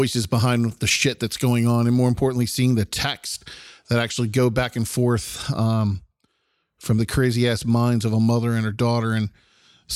voices behind the shit that's going on, and more importantly, seeing the text that actually go back and forth um, from the crazy ass minds of a mother and her daughter and